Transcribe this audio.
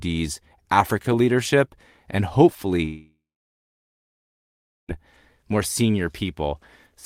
DoD's Africa leadership, and hopefully, more senior people,